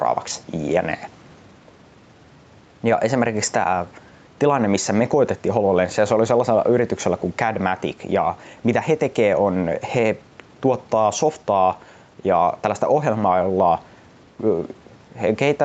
seuraavaksi, jne. Ja esimerkiksi tämä tilanne, missä me koitettiin HoloLens, ja se oli sellaisella yrityksellä kuin Cadmatic, ja mitä he tekee on, he tuottaa softaa ja tällaista ohjelmaa, jolla he kehittää